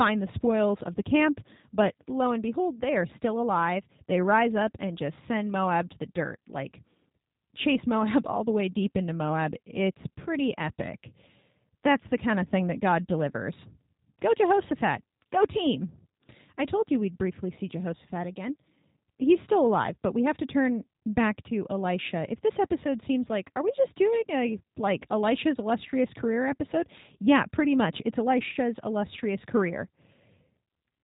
find the spoils of the camp, but lo and behold, they are still alive. They rise up and just send Moab to the dirt. Like, chase Moab all the way deep into Moab. It's pretty epic. That's the kind of thing that God delivers. Go Jehoshaphat. Go team. I told you we'd briefly see Jehoshaphat again. He's still alive, but we have to turn back to Elisha. If this episode seems like, are we just doing a like Elisha's illustrious career episode? Yeah, pretty much. It's Elisha's illustrious career.